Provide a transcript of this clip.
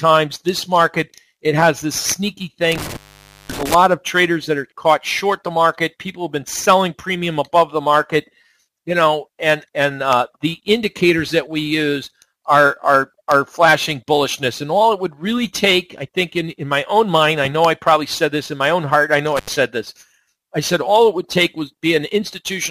times. This market, it has this sneaky thing. lot of traders that are caught short the market. People have been selling premium above the market, you know, and, and uh, the indicators that we use – are, are, are flashing bullishness. And all it would really take, I think in, in my own mind, I know I probably said this in my own heart, I know said this. I said all it would take was be an institutional